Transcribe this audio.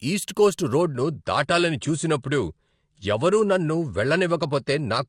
east coast రోడ్ను దాటాలని చూసినప్పుడు, ఎవరూ నన్ను వెళ్ళనివ్వకపోతే నాకు